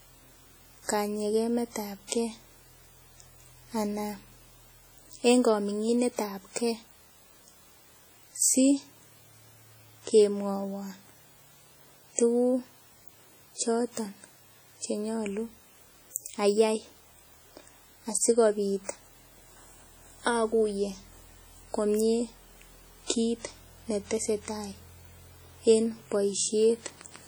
kanyekemetab kee anan en komonginetab kee sikemwowon tuguk chotok chenyolu ayai asikobit okuye komie kit netesetai en boishet